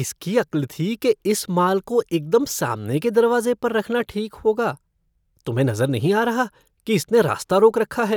किसकी अक्ल थी कि इस माल को एकदम सामने के दरवाज़े पर रखना ठीक होगा? तुम्हें नज़र नहीं आ रहा कि इसने रास्ता रोक रखा